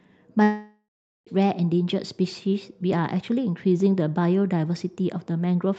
by rare endangered species we are actually increasing the biodiversity of the mangrove